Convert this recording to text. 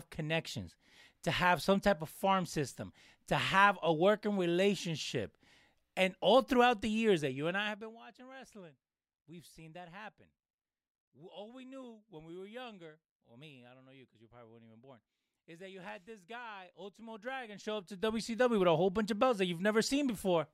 connections, to have some type of farm system, to have a working relationship. And all throughout the years that you and I have been watching wrestling, We've seen that happen. All we knew when we were younger, or me, I don't know you because you probably weren't even born, is that you had this guy, Ultimo Dragon, show up to WCW with a whole bunch of belts that you've never seen before.